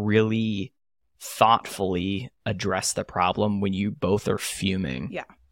really thoughtfully address the problem when you both are fuming. Yeah.